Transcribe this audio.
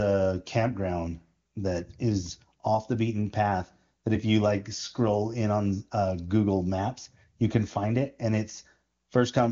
a campground that is off the beaten path that if you like scroll in on uh, Google Maps, you can find it. And it's first come,